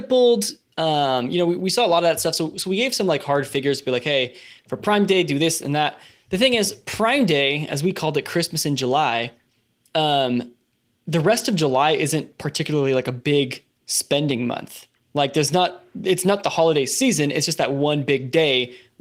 tripled. Um, you know, we, we, saw a lot of that stuff. So, so we gave some like hard figures to be like, hey, for Prime Day, do this and that. The thing is, Prime Day, as we called it Christmas in July, um, the rest of July isn't particularly like a big spending month. Like there's not, it's not the holiday season. It's just that one big day